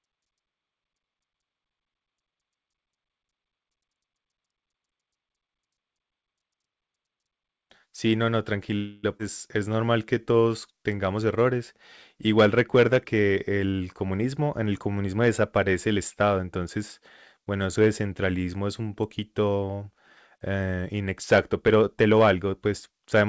Sí, no, no, tranquilo, es, es normal que todos tengamos errores. Igual recuerda que el comunismo, en el comunismo desaparece el Estado, entonces, bueno, eso de centralismo es un poquito eh, inexacto, pero te lo valgo, pues sabemos